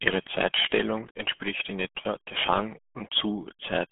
Ihre Zeitstellung entspricht in etwa der Shang- und Zhou-Zeit